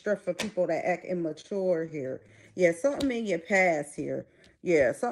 strength for people that act immature here. Yeah, something in your past here. Yeah, something